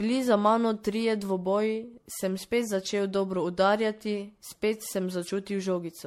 bili za mano trije dvoboji, sem spet začel dobro udarjati, spet sem začutil žogico.